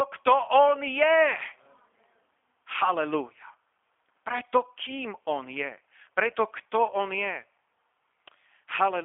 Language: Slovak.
kto On je. Halelúja. Preto, kým On je. Preto, kto On je. Haleluja.